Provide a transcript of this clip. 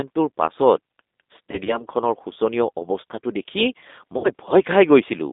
ইভেণ্টটোৰ পাছত ষ্টেডিয়ামখনৰ শোচনীয় অৱস্থাটো দেখি মই ভয় খাই গৈছিলোঁ